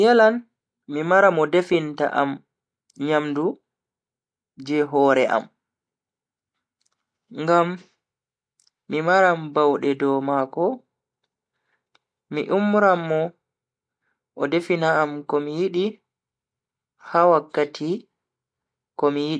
yelan mi mara mo definta am nyamdu je hore am, ngam mi maran baude dow mako. mi umran mo o defina am komi yidi ha wakkati komi